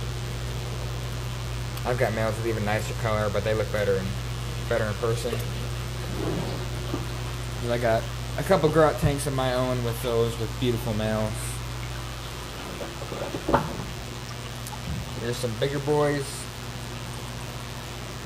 I've got males with even nicer color, but they look better and better in person. I got a couple grot tanks of my own with those with beautiful males. There's some bigger boys.